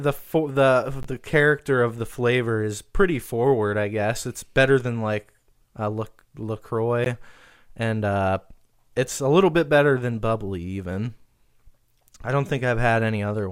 the the character of the flavor is pretty forward, I guess. It's better than like uh, Lacroix, and uh, it's a little bit better than bubly even. I don't think I've had any other